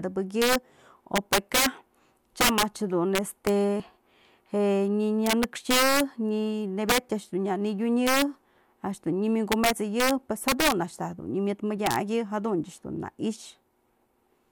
nyëbadubëkyë o pë kaj tyam a'ax jedun este je nyanënekxyë nebyajtë a'ax dun nyatunyë du nyëwi'inkumet'sëyi pos jadun a'ax da dun nyëmët mëdyakyë jadun ëch dun na i'ixë.